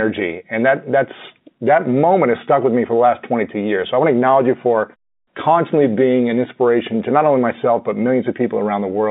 energy, and that that's that moment has stuck with me for the last 22 years. So I want to acknowledge you for constantly being an inspiration to not only myself but millions of people around the world